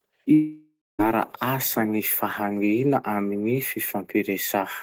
gn'anjara asan'ny fahangina amin'ny fifampiresaha?